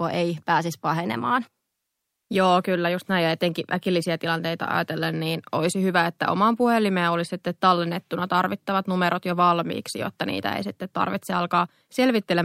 ei pääsisi pahenemaan. Joo, kyllä just näin ja etenkin äkillisiä tilanteita ajatellen, niin olisi hyvä, että omaan puhelimeen olisi sitten tallennettuna tarvittavat numerot jo valmiiksi, jotta niitä ei sitten tarvitse alkaa selvittelemään